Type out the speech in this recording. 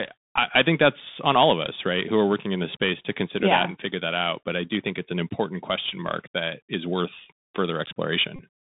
I think that's on all of us, right? Who are working in this space to consider yeah. that and figure that out. But I do think it's an important question mark that is worth further exploration.